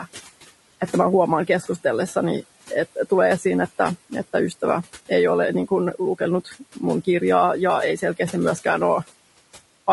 – että mä huomaan keskustellessani, että tulee esiin, että, että ystävä ei ole niin kuin lukenut mun kirjaa ja ei selkeästi myöskään ole